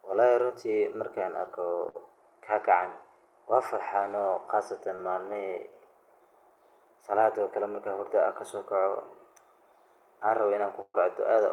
Wallahi runti markan arkoh, kakacan wa farxaa nooh malmahan salada ukali marka hurda kasocooh waxan rabay Ina ku quracdoh